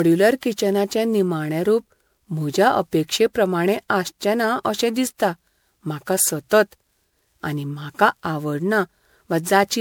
modular किचनाचें निमाणें रूप म्हज्या अपेक्षेप्रमाणें आसचेंना अशें दिसता म्हाका सतत, आनी म्हाका आवडना वा जाची